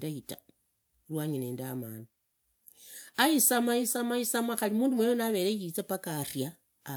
ta irwanyi nindamanu, isama isama khari mundu mwenoyo yavere yizanga aria